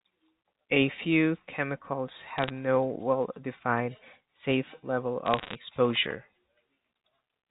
A few chemicals have no well-defined safe level of exposure.